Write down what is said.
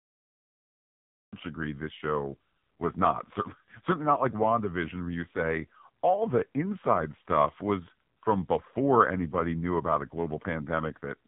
degree, this show was not. Certainly, certainly not like WandaVision, where you say all the inside stuff was from before anybody knew about a global pandemic that,